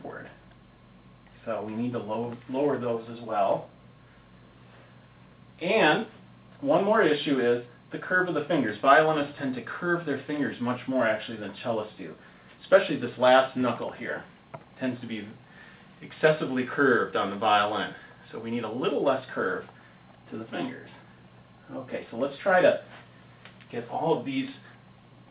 So we need to lower those as well. And one more issue is the curve of the fingers. Violinists tend to curve their fingers much more actually than cellists do. Especially this last knuckle here it tends to be excessively curved on the violin. So we need a little less curve to the fingers. Okay, so let's try to get all of these